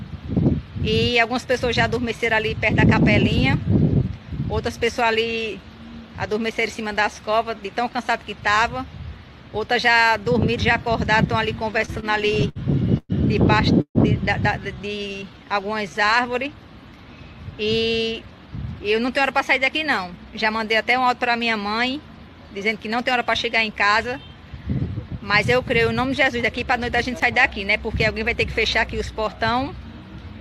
E algumas pessoas já adormeceram ali perto da capelinha. Outras pessoas ali adormeceram em cima das covas, de tão cansado que estavam. Outras já dormiram, já acordaram, estão ali conversando ali debaixo de, de, de, algumas árvores. E eu não tenho hora para sair daqui não. Já mandei até um áudio para minha mãe, dizendo que não tem hora para chegar em casa. Mas eu creio em nome de Jesus daqui para noite a gente sair daqui, né? Porque alguém vai ter que fechar aqui os portão.